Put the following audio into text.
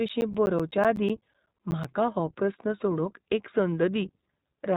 बरवचे आदीं म्हाका हो प्रस्न सोडवंक एक संद दी.